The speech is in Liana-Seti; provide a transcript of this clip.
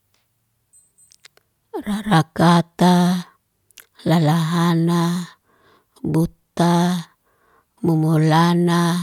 Rarakata, lalahana, buta mumulana.